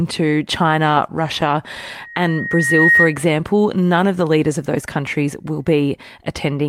to China, Russia, and Brazil, for example. None of the leaders of those countries will be attending